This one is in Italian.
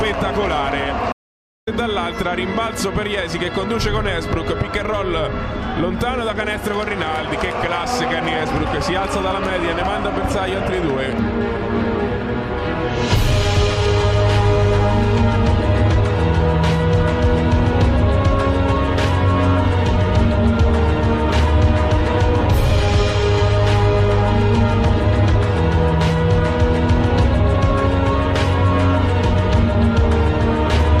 spettacolare e dall'altra rimbalzo per Iesi che conduce con Esbrook pick and roll lontano da canestro con Rinaldi che classe Kenny Esbrook si alza dalla media ne manda a bersaglio altri due